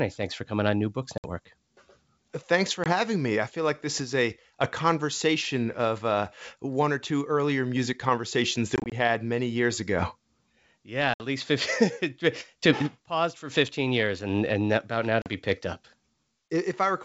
thanks for coming on New Books Network. Thanks for having me. I feel like this is a, a conversation of uh, one or two earlier music conversations that we had many years ago. Yeah, least 15, to paused for 15 years and, and about now to be picked up. If I recall